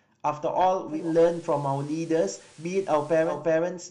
after all we often learn from our leaders be it our parents